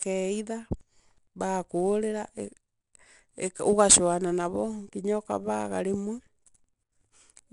bakeeitha, baakuurira, ugachoana nabo nginya rimwe ukabaaya rimwe,